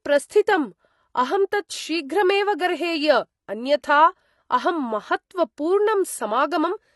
प्रस्थितम्, अहं तत् शीघ्रमेव गर्हेय, अन्यथा अहम् महत्त्वपूर्णं समागमं